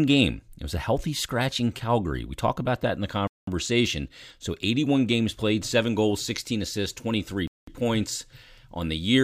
game. It was a healthy scratch in Calgary. We talk about that in the conversation. So 81 games played, seven goals, 16 assists, 23 points on the year.